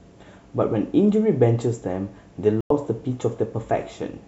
but when injury benches them they lose the pitch of the perfection